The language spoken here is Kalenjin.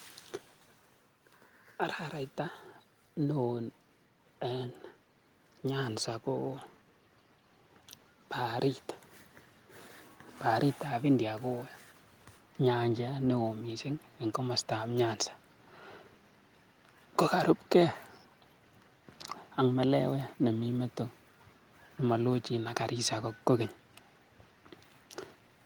Araraita neo en Nyanza ko barit. Baritab India kowo. Nyanjet neo mising en komostab Nyanza. Ko karubge ak melewet nemi meto molochin ak Garissa kogeny.